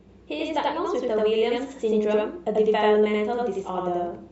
he is diagnosed with the Williams Syndrome a developmental disorder